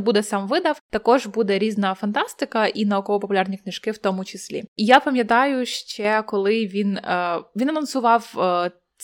буде сам видав, також буде різна фантастика і науково-популярні книжки в тому числі. І я пам'ятаю ще, коли він, е, він анонсував. Е,